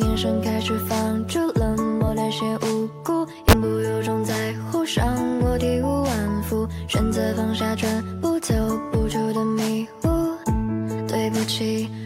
眼神开始放逐冷漠那些无辜，言不由衷在乎，伤过体无完肤，选择放下全部走不出的迷雾。对不起，